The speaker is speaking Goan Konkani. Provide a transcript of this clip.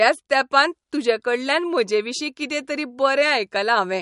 तेंपान तुजेकडल्यान म्हजेविशीं कितें तरी बरें आयकलां हांवें.